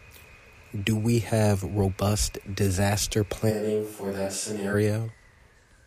Do we have robust disaster planning for that scenario?